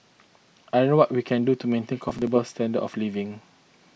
I don't know what we can do to maintain comfortable standard of living